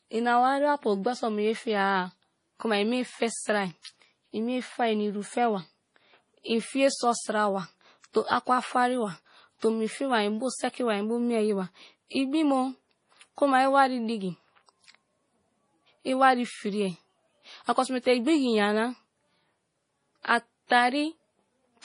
Ina wari apu gboro mu ye fiya kuma imie fè stai i mie feai ini uru fewa, in fiye so̠ sra wa akwa fari ba, tomi fi wa inbo seki wa inbo mie ye ba ibimo, ku ma awari digi, iwari furie, aroko sime te igbigi yama a tari